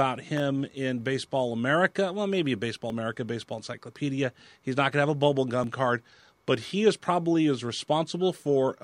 about him in Baseball America. Well, maybe Baseball America, Baseball Encyclopedia. He's not going to have a bubblegum card, but he is probably as responsible for